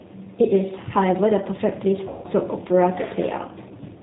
it is however the perfect place for soap opera to play out